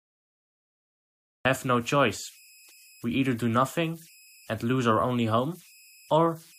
are have no choice. We either do nothing and lose our only home, or